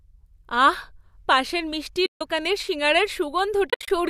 আহ্, পাশের মিষ্টির দোকানের সিঙাড়ার সুগন্ধটা